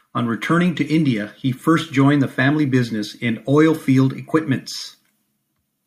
On returning to India, he first joined the family business in oil-field equipments.